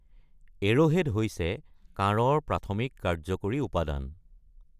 Arrowhead হৈছে কাঁড়ৰ প্ৰাথমিক কাৰ্যকৰী উপাদান।